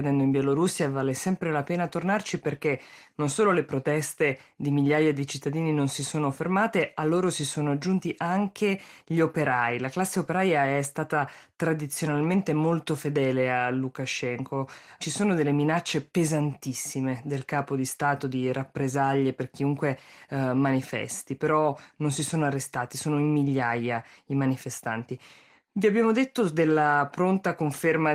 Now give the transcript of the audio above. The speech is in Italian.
accadendo in Bielorussia e vale sempre la pena tornarci perché non solo le proteste di migliaia di cittadini non si sono fermate, a loro si sono aggiunti anche gli operai. La classe operaia è stata tradizionalmente molto fedele a Lukashenko. Ci sono delle minacce pesantissime del capo di Stato di rappresaglie per chiunque eh, manifesti, però non si sono arrestati, sono in migliaia migliaia i manifestanti. Vi abbiamo detto della pronta conferma